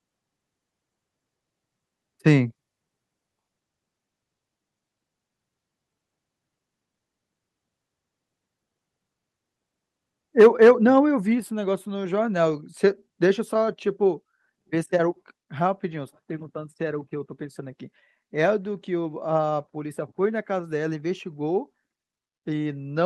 sim. Eu, eu, não, eu vi esse negócio no jornal. Cê- deixa eu só, tipo, ver se era o. Rapidinho, só perguntando se era o que eu tô pensando aqui. É o do que o- a polícia foi na casa dela, investigou e não